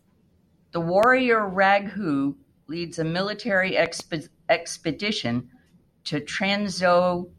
The warrior Raghu leads a military expedition to Transoxiana.